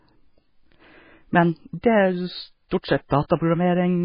Men, det er stort sett dataprogrammering.